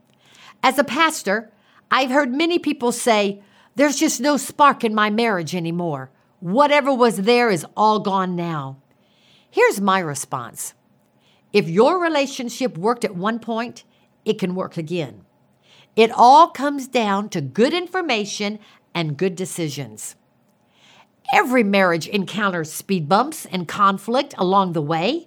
As a pastor, I've heard many people say, There's just no spark in my marriage anymore. Whatever was there is all gone now. Here's my response if your relationship worked at one point, it can work again. It all comes down to good information and good decisions. Every marriage encounters speed bumps and conflict along the way.